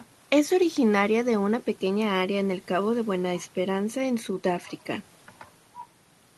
Es originaria de una pequeña área en el Cabo de Buena Esperanza en Sudáfrica.